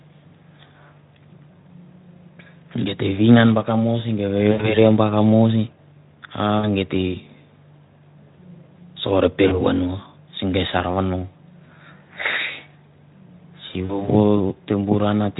geit te me kare gai i peken ke dur sa niu ra gei te vi ngan ba kamois. gei veve ria ba kamois a gei te sor peuk vano si ke gei sa vano si vovo ot te bon ana